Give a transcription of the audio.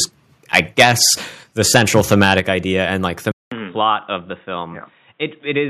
I guess the central thematic idea and like thematic mm. plot of the film. Yeah. It it